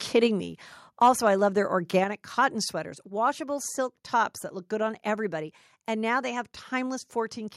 kidding me? Also, I love their organic cotton sweaters, washable silk tops that look good on everybody. And now they have timeless 14